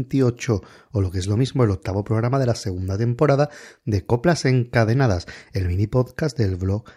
28, o lo que es lo mismo, el octavo programa de la segunda temporada de Coplas Encadenadas, el mini podcast del blog